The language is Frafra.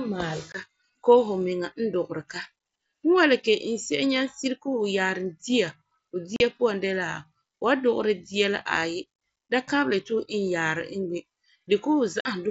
maalɛ ka koo fumiŋa dugɛ ka. Fu was le kelum iŋɛ se'em nyaŋɛ sirege fu yaarum dia fu dia puan de la fu san dugera dia, aayi da kabelɛ ti fu iŋɛ yaarum iŋɛ dia la puan, dikɛ fu za'ahum